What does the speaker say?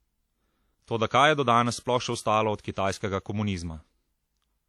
Toda kaj je do danes sploh še ostalo od kitajskega komunizma?